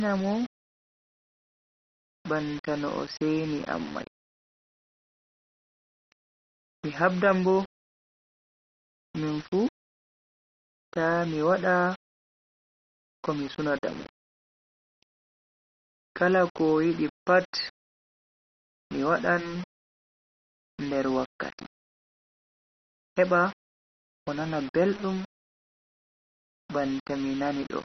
mo banta no o seini am mai. Mi habdan bo minfu ta mi wada ko mi sunata mo, kala ko o yidi pat mi wadan nder wakkati heba o nana beldum banta mi nani do.